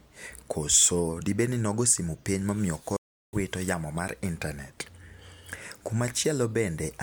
,koso de bed ni ne ogo simo piny e ma omiyo koro owito yamo mar intanet. Kumachielo bende